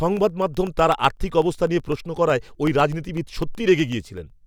সংবাদ মাধ্যম তাঁর আর্থিক অবস্থা নিয়ে প্রশ্ন করায় ওই রাজনীতিবিদ সত্যিই রেগে গেছিলেন।